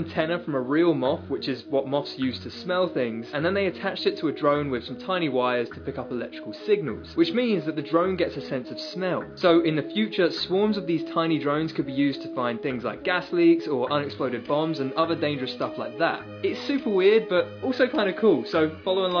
antenna from a real moth, which is what moths use to smell things, and then they attached it to a drone with some tiny wires to pick up electrical signals, which means that the drone gets a sense of smell. So in the future, swarms of these tiny drones could be used to find things like gas leaks or unexploded bombs and other dangerous stuff like that. It's super weird, but also kind of cool, so follow and